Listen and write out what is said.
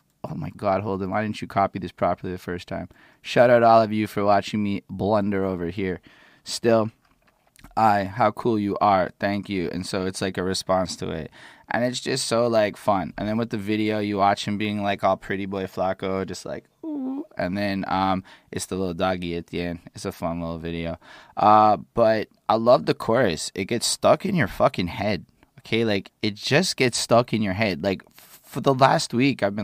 oh my god, hold on. why didn't you copy this properly the first time? Shout out all of you for watching me blunder over here. Still, I, how cool you are, thank you. And so it's like a response to it. And it's just so like fun. And then with the video, you watch him being like all pretty boy Flacco, just like, ooh. And then um, it's the little doggy at the end. It's a fun little video. Uh, but I love the chorus. It gets stuck in your fucking head. Okay. Like it just gets stuck in your head. Like for the last week, I've been